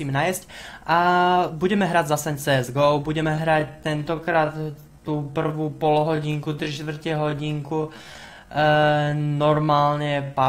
najesť. A budeme hrať zase CSGO, budeme hrať tentokrát tú prvú polhodinku, tri čtvrte hodinku, e, normálne